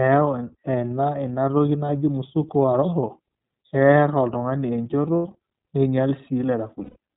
eyau ena ina toki naji msuko wa roho, eer oltung'ani enjoto neinyal sii ilairakuj